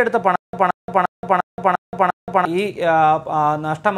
ഈ നഷ്ടമായി